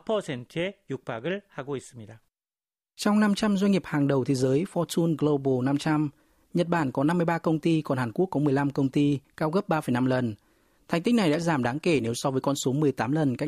74%에 육박을 하고 있습니다. Trong 500 doanh nghiệp hàng đầu thế giới Fortune Global 500, Nhật Bản có 53 công ty, còn Hàn Quốc có 15 công ty, cao gấp 3,5 lần. Thành tích này đã giảm đáng kể nếu so với con số 18 lần cách